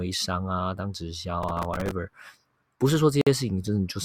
微商啊，当直销啊，whatever。不是说这些事情真的就